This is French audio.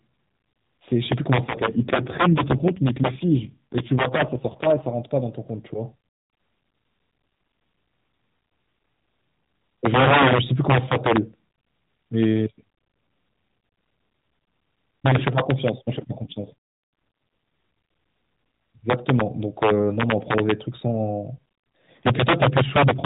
c'est- Je sais plus comment ça s'appelle. Ils te le prennent de ton compte, mais ils te le figent. Et tu vois pas, ça sort pas, ça rentre pas dans ton compte, tu vois. Je l'ai, ouais, mais je sais plus comment ça s'appelle. Mais, mais je fais pas confiance. Moi, je fais pas confiance. Exactement. Donc, euh, non, non, prendre des trucs sans. Et puis toi, t'es plus chaud de prendre